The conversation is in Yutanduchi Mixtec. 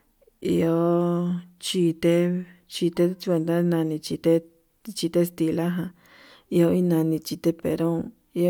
iho kuenta chite nani chite, chite tixlajan iho nani chite perón iho